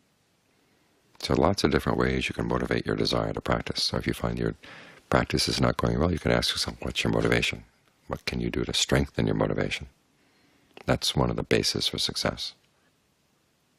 So lots of different ways you can motivate your desire to practice. So if you find your practice is not going well, you can ask yourself, what's your motivation? What can you do to strengthen your motivation? That's one of the bases for success.